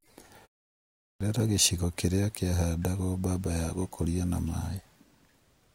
Ongerea gĩcigo kĩrĩa kĩhandagwo mbamba ya gũkũrio na maĩ